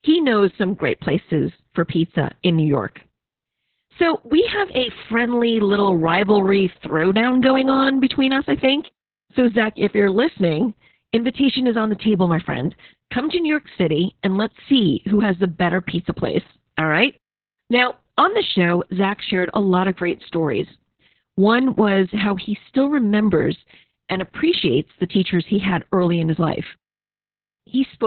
he knows some great places for pizza in New York. So we have a friendly little rivalry throwdown going on between us, I think. So, Zach, if you're listening, Invitation is on the table, my friend. Come to New York City and let's see who has the better pizza place. All right. Now, on the show, Zach shared a lot of great stories. One was how he still remembers and appreciates the teachers he had early in his life. He